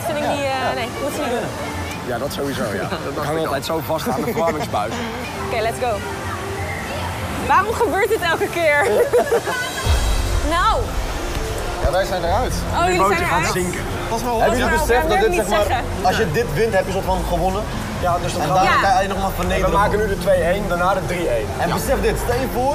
Dat vind ik niet, nee, dat ze niet doen. Ja, dat sowieso ja. dat hangt altijd zo vast aan de verwarmingsbuis. Oké, let's go. Waarom gebeurt dit elke keer? nou. Ja, wij zijn eruit. Oh, jullie zijn eruit? gaan zinken maar op. Heb je het besef dat dit, zeg maar, als je dit wint, heb je soort van gewonnen? Ja, dus dan en ga je nog maar vernederen. We maken nu de 2-1, daarna de 3-1. En besef dit, stel je voor,